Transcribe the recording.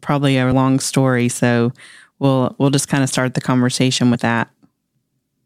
probably a long story, so we'll we'll just kind of start the conversation with that.